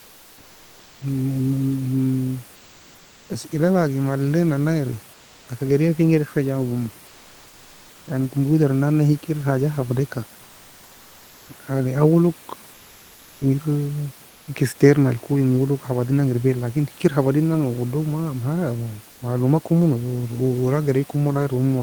En en en اسئلة باقي malaie ne na eri taka geria fe غير eska jawebiemo يعني computer nan ne hikr حاجة ga hafadika يعني awoe log engir external ko engo log hafadinan erbaire لكن hikr hafadinan odog ملعومة ga komo. ولا geria komo ولا erbaimo